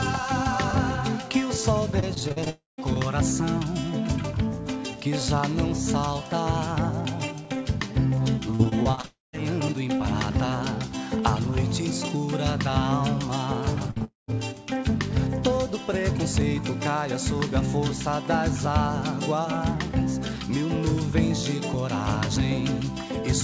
sol degele coração que já não salta. Lua caindo em prata, a noite escura da alma. Todo preconceito caia sob a força das águas. Mil nuvens de coragem